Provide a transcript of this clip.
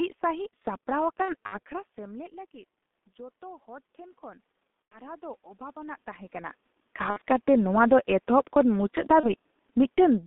ᱥᱟᱹᱦᱤᱡ ᱥᱟᱯᱲᱟᱣ ᱟᱠᱟᱱ ᱟᱠᱷᱲᱟ ᱥᱮᱢᱞᱮᱫ ᱞᱟᱹᱜᱤᱫ ᱡᱚᱛᱚ ᱦᱚᱲ ᱴᱷᱮᱱ ᱠᱷᱚᱱ ᱥᱟᱨᱦᱟᱣ ᱫᱚ ᱚᱵᱷᱟᱵᱽ ᱟᱱᱟᱜ ᱛᱟᱦᱮᱸ ᱠᱟᱱᱟ, ᱠᱷᱟᱥ ᱠᱟᱨᱛᱮ ᱱᱚᱶᱟ ᱫᱚ ᱮᱛᱚᱦᱚᱵ ᱠᱷᱚᱱ ᱢᱩᱪᱟᱹᱫ ᱫᱷᱟᱹᱵᱤᱡ ᱢᱤᱫᱴᱟᱝ